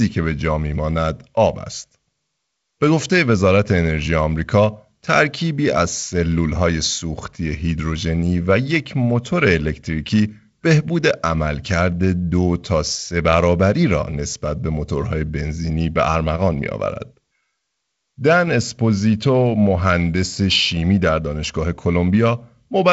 که به جا ماند آب است. به گفته وزارت انرژی آمریکا، ترکیبی از سلول های سوختی هیدروژنی و یک موتور الکتریکی بهبود عملکرد دو تا سه برابری را نسبت به موتورهای بنزینی به ارمغان می آورد. دن اسپوزیتو مهندس شیمی در دانشگاه کلمبیا